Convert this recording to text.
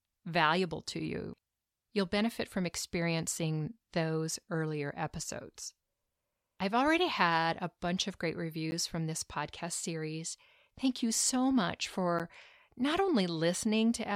valuable to you, you'll benefit from experiencing those earlier episodes. I've already had a bunch of great reviews from this podcast series. Thank you so much for not only listening to